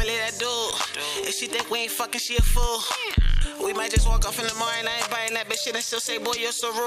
really that dude. If she think we ain't fucking, she a fool. We might just walk off in the morning, I ain't buying that bitch shit and still say, boy, you're so